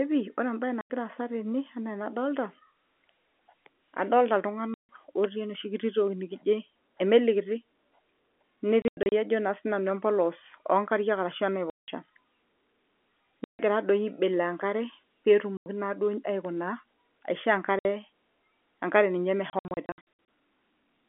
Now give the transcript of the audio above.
eeepi ore embaye nagira aasa tene enaa enadolta adolta iltung'anak otii enoshi kiti toki nikijo emeli kiti netii doi ajo naa sinanu empolos onkariak arashu enaiposha negira doi aibeloo enkare petumoki naduo aikuna aishoo enkare, enkare ninye mehomoita